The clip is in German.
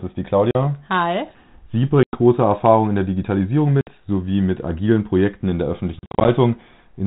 ist die Claudia. Hi. Sie bringt große Erfahrung in der Digitalisierung mit, sowie mit agilen Projekten in der öffentlichen Verwaltung.